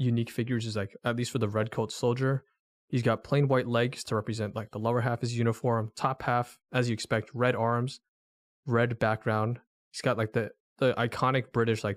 unique figures is like at least for the red coat soldier, he's got plain white legs to represent like the lower half is uniform, top half as you expect red arms, red background. He's got like the the iconic British like